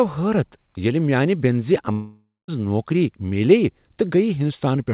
حیرت ییٚلہ میانِہ بیٚنزٕ نوکری میلیے تہٕ گٔیۍ ہندوستان